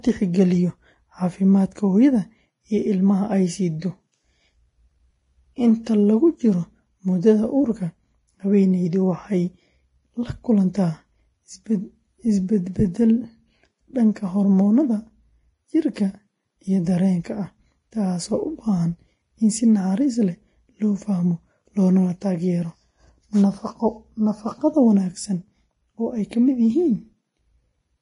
tixgeliyo caafimaadka hooyada iyo ilmaha ay siddo. Inta lagu jiro muddada uurka, haweeneydu waxay la kulantaa isbedbeddel dhanka hormoonnada, jidhka, iyo dareenka ah, taasoo u baahan in si naxariis leh loo fahmo loogana taageero. Nafaqada wanaagsan oo ay ka mid yihiin